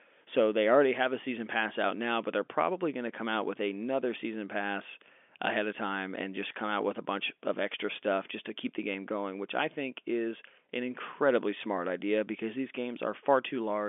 So they already have a season pass out now, but they're probably going to come out with another season pass ahead of time and just come out with a bunch of extra stuff just to keep the game going, which I think is an incredibly smart idea because these games are far too large,